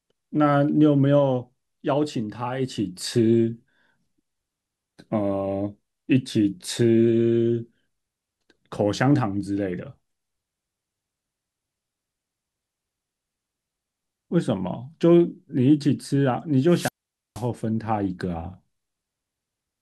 那你有没有邀请他一起吃？呃，一起吃口香糖之类的？为什么？就你一起吃啊，你就后分他一个啊，